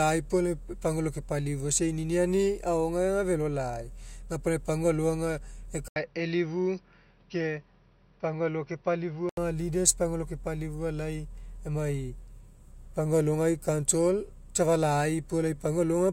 lai puo pagua aloi kepalifua isa e'i niniani aogai aga felo lai. Gapuo lai pagua alo aga ekae elifu ke pagua alo kepalifua aga leaders pagua alo kepalifua lai emai pagua alogai council afa lai puo lai pagua alo aga